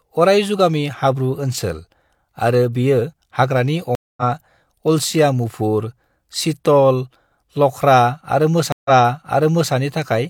अरायजुगामि हाब्रु ओनसोल आरो बेयो हाग्रानि अलसिया मुफुर, चीतल, लख्रा आरो मोसानि थाखाय